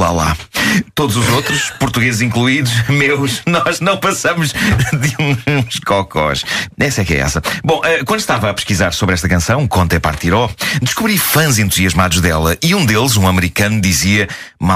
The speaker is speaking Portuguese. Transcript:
ulalá. Todos os outros, portugueses incluídos, meus, nós não passamos de uns cocós. Essa é que é essa. Bom, eh, quando estava a pesquisar sobre esta canção, Conte é Partiró, descobri fãs entusiasmados dela e um deles, um americano, dizia: Mal